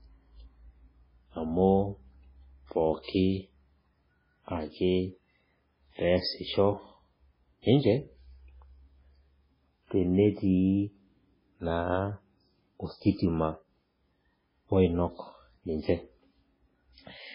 amu pooki ake peasisho ninche tenetii naa ositima oinok ninche.